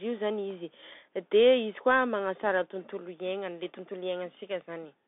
io zany izy. Dia izy koa magnatsara tontolo iegnana, tontolo iegnantsika zany.